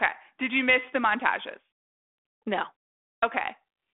Okay. Did you miss the montages? No. Okay.